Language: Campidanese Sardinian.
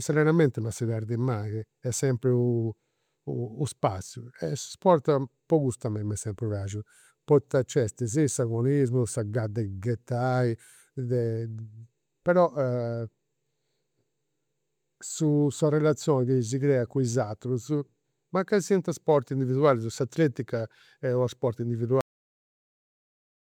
s'allenamentu non si perdit mai, est sempri u u' spassiu. Su sport po custu a mei m'est sempri praxiu, poita nc'est sia s'agonismu, sa gana de ghetai, de. Però su sa relazioni chi si creat cun is aterus, mancai siant sport individualis, s'atletica est unu sport individuali,